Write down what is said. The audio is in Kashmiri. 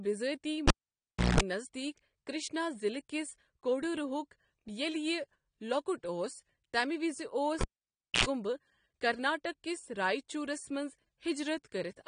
بِزٲتی نزدیٖک کرشنا ضلعہٕ کِس کوڈوروہُک، ییٚلہِ یہِ لۄکُٹ اوس تمہِ وِزِ اوس كُمبہٕ کرناٹک کِس رائچورَس منٛز ہجرَت کٔرتھ